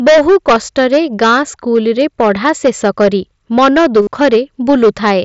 ବହୁକଷ୍ଟରେ ଗାଁ ସ୍କୁଲ୍‌ରେ ପଢ଼ା ଶେଷ କରି, ମନ ଦୁଃଖରେ ବୁଲୁଥାଏ ।